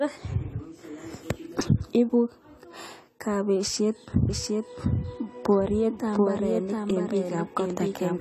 Ipu kapesyet poryet ap mbarenik eng' pik ap kot akenge.